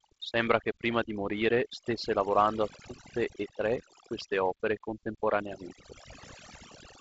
Sembra che prima di morire stesse lavorando a tutte e tre queste opere contemporaneamente.